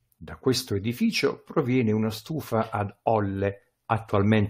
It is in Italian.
Da questo edificio proviene una stufa ad "olle" attualmente